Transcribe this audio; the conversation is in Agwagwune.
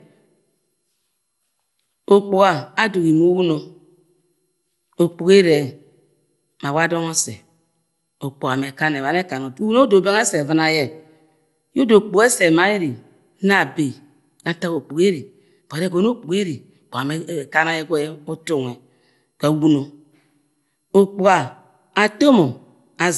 okpuga adugi ma uwuno okpuga ere ye ma awa dong ose okpuga me ekana ebam ekana utu uwuno odo beng ye ese evɨ̃na ye, ye odo okpuga ye ese ema ere no abe ga ntuk okpuga ere but egono okpuga ere okpuga atomo